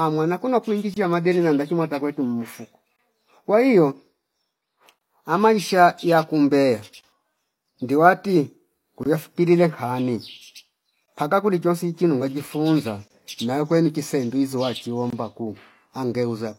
mwana kuna kuingishia madelre nanda chimwa takwe tuumfuko kwa hio amaisha yakumbeya ngiwati kuyafupilile kani mpaka kuli chonsi chino ngajifunza nayo kweni kise ndizwo wachiomba kuu angeuza